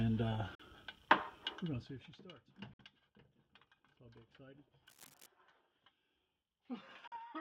and uh, we're going to see if she starts. So I'll be excited.